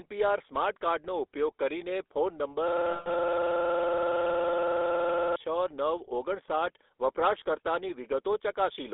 પી R smart કાર્ડનો ઉપયોગ કરીને ફોન નંબર છ નવ ઓગણસાઠ વપરાશકર્તાની વિગતો ચકાસી